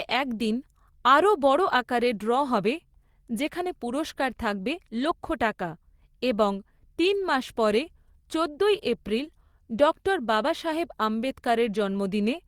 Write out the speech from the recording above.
এক দিন আরও বড় আকারে ড্র হবে, যেখানে পুরস্কার থাকবে লক্ষ টাকা এবং তিন মাস পরে চোদ্দোই এপ্রিল ডক্টর বাবাসাহেব আম্বেদকরের জন্মদিনে